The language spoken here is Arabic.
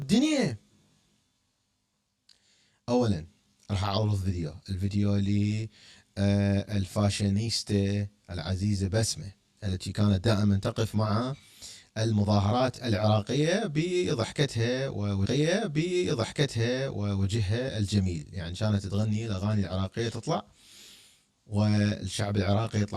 الدنيا اولا راح اعرض فيديو الفيديو لي آه، الفاشينيستا العزيزه بسمه التي كانت دائما تقف مع المظاهرات العراقيه بضحكتها ووجهها الجميل يعني كانت تغني الاغاني العراقيه تطلع والشعب العراقي يطلع